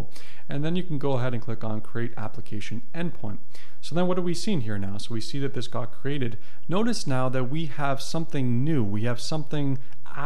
And then you can go ahead and click on create application endpoint. So then what are we seeing here now? So we see that this got created. Notice now that we have something new. We have something